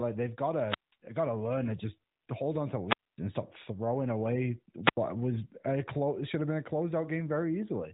Like they've got to got to learn to just hold on to and stop throwing away what was a close should have been a closed out game very easily.